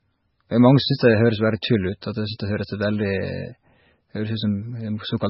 Mange syns det høres bare tull ut, at de syns det høres det veldig høres ut som såkalt